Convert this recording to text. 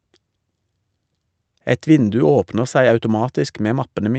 Et vindu åpner seg automatisk med mappene